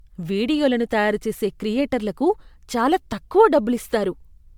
వీడియోలను తయారుచేసే క్రియేటర్లకు చాలా తక్కువ డబ్బులిస్తారు.